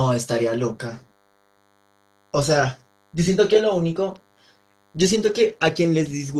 no, estaría loca. O sea, yo siento que lo único Yo siento que a quien les